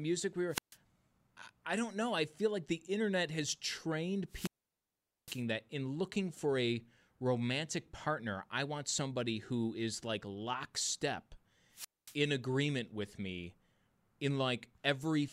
music. We were, I don't know. I feel like the internet has trained that in looking for a romantic partner, I want somebody who is like lockstep in agreement with me in like every